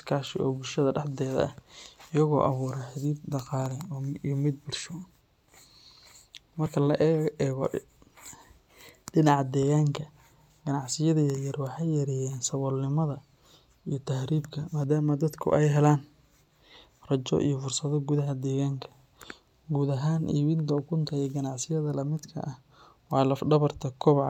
iskaashi oo bulshada dhexdeeda ah, iyagoo abuura xidhiidh dhaqaale iyo mid bulsho. Marka laga eego dhinaca deegaanka, ganacsiyada yaryar waxay yareeyaan saboolnimada iyo tahriibka maadaama dadku ay helaan rajo iyo fursado gudaha deegaanka. Guud ahaan, iibinta ukunta iyo ganacsiyada la midka ah waa laf-dhabarta kobaca